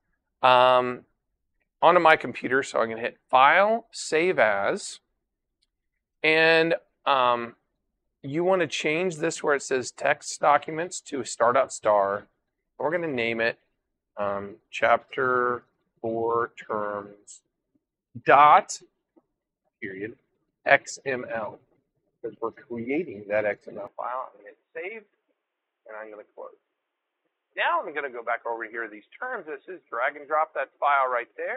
um, onto my computer. So I'm going to hit File, Save As. And um, you want to change this where it says text documents to star dot star. We're going to name it um, chapter four terms dot period XML because we're creating that XML file and it's saved and I'm going to close. Now I'm going to go back over here to these terms. This is drag and drop that file right there.